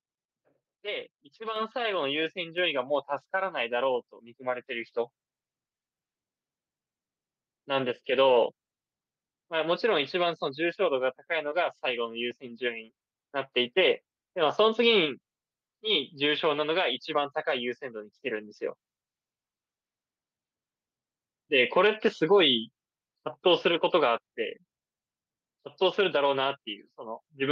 で、一番最後の優先順位がもう助からないだろうと見込まれてる人なんですけど、まあもちろん一番その重症度が高いのが最後の優先順位になっていて、でもその次に重症なのが一番高い優先度に来てるんですよ。で、これってすごい葛藤することがあって、葛藤するだろうなっていう、その自